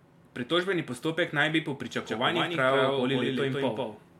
Pritožbeni postopek naj bi po pričakovanjih trajal okoli leto in pol.